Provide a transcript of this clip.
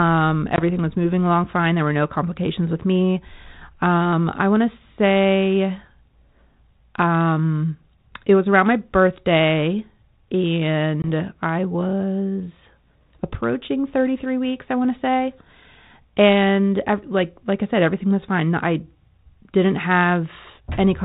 um, everything was moving along fine. There were no complications with me. Um, I want to say um, it was around my birthday, and I was approaching 33 weeks, I want to say. And like like I said, everything was fine. I didn't have any